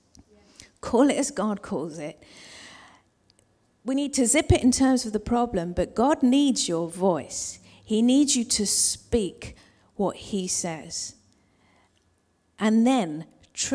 Call it as God calls it. We need to zip it in terms of the problem, but God needs your voice. He needs you to speak what He says. And then